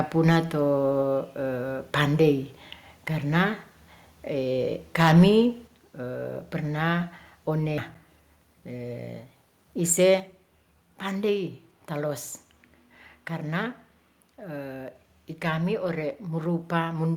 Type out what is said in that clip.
kapuna to pandei karna kami pernah one isei pandei talos karna ikami ore' murupa